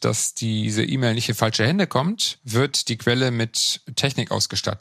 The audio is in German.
dass diese E-Mail nicht in falsche Hände kommt, wird die Quelle mit Technik ausgestattet.